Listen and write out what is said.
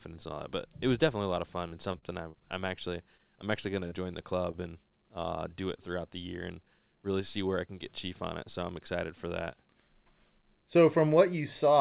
and all that. But it was definitely a lot of fun and something I'm I'm actually I'm actually gonna join the club and uh, do it throughout the year and really see where I can get chief on it. So I'm excited for that. So from what you saw,